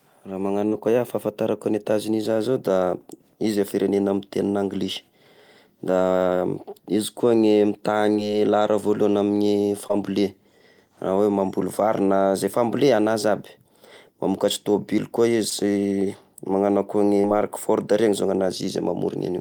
Raha magnano koa iahy, fahafantarako any Etazonia za zao da izy a firegnena mitegny anglisy, da izy koa mitahy lahara voalohany amy fambole, raha hoe mamboly vary na izay fambole agnazy aby, mamokatry tôbily koa izy, magnano ko marka Ford iregny izao ny agnazy, izy gna mamorina ireny.